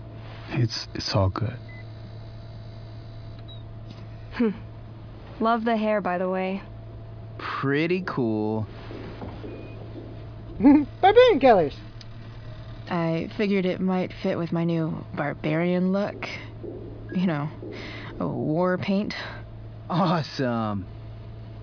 It's it's all good. Hmm. Love the hair, by the way. Pretty cool. Barbarian colors. I figured it might fit with my new barbarian look. You know, war paint Awesome.